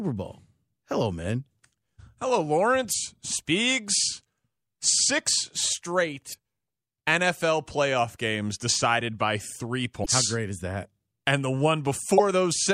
Bowl. Hello, men. Hello, Lawrence, Spiegs, six straight NFL playoff games decided by three points. How great is that? And the one before those